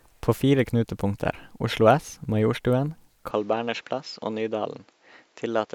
På fire knutepunkter, Oslo S, Majorstuen, Carl Berners plass og Nydalen, tillates